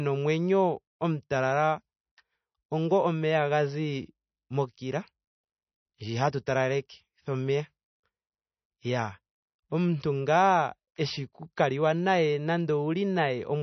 ena omwenyo omutalala onga omeya ga zi mokila. ndji hatu talelekitha omeya. Iyaa omuntu ngaa eshi oku kaliwa naye nande owuli naye